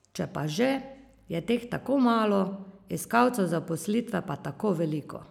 Če pa že, je teh tako malo, iskalcev zaposlitve pa tako veliko.